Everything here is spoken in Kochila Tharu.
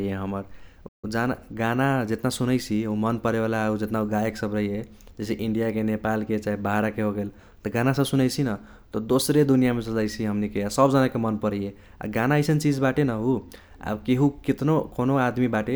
हमर जौन गाना जेतना सुनैसि हौ मन परेवाला हौ जेतना गायेक सब रहैये जैसे इंडियाके नेपालके चाही बाहराके होगेल। त गाना सब सुनैसि न त दोसरे दुनियामे चल जाइसी हमनीके आ सब जनाके मन परैये। आ गाना ऐसन चिज बाटे न उ आब केहु केतनो कौनो आदमी बाटे